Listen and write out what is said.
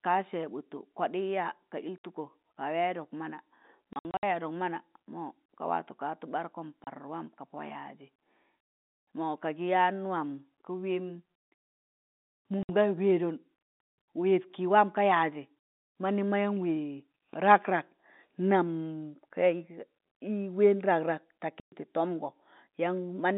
ka sẹẹbụt tụ kọɗị ya ka ịltụkọ ka wẹẹdụg mana maga wẹẹdụk mana mọ ka watụ ka watụ ɓarụkọn par waam ka pọ yaazị, ka gị yaan waam ka wẹẹm, mụm gaayị wẹẹdọ wẹẹd kị waam ka yaazị, mamnị ma yaan wẹẹz rag rag nam yị wẹẹn rag rag takịn tị tọmgọ yaan